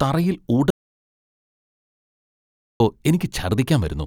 തറയിൽ ഉടനീളം എനിയ്ക്ക് ഛർദ്ദിക്കാൻ വരുന്നു.